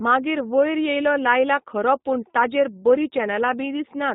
मागीर वयर येयलो लायला खरो पूण ताजेर बरी चॅनलां बी दिसनात.